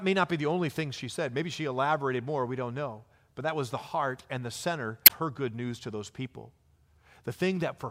may not be the only thing she said. Maybe she elaborated more, we don't know. But that was the heart and the center her good news to those people. The thing that for